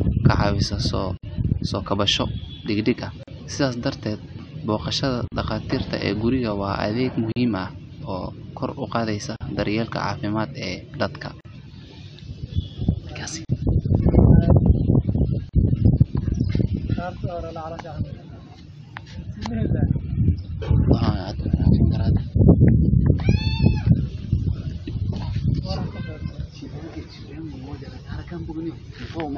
ka caawisa soo kabasho degdeg ah. Sidaas darteed booq.